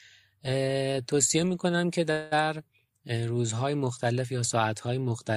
توصیه میکنم که در روزهای مختلف یا ساعتهای مختلف